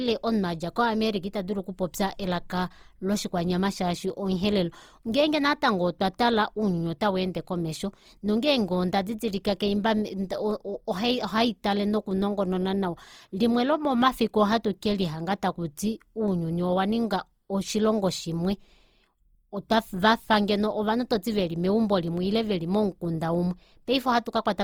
ile omunhu adja ko america itadulu okupopya elaka loshikwanyama shaashi omuherero ngenge natango otwa tala ounyuni ota weende wayuka komesho nongenge otwa didilika kaimba natango o- o- o- ohaitale nokunongonona nawa limwe lomomafiku ohatu kelihaluka takuti ounyuni owaninga oshilongo shimwe vafa ngeno omunhu toti ovanhu veli meumbo limwe ile momukunda umwe paife ohatu kakwatafana